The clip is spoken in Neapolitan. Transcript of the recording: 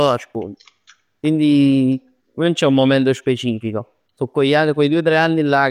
lo nascondo. Quindi non c'è un momento specifico, so quegli anni, quei due tre anni là